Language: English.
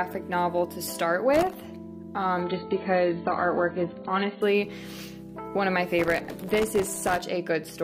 graphic novel to start with, um, just because the artwork is honestly one of my favorite. This is such a good